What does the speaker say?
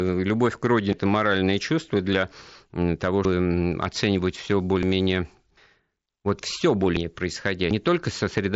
Любовь к родине это моральное чувство для того, чтобы оценивать все более-менее вот все более-менее происходящее, не только